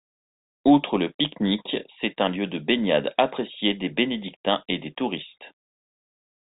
Outre le pique-nique, c'est un lieu de baignade apprécié des Bénédictins et des touristes.